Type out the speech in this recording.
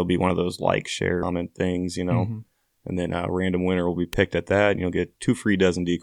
be one of those like, share, comment things. You know. Mm-hmm and then a uh, random winner will be picked at that, and you'll get two free dozen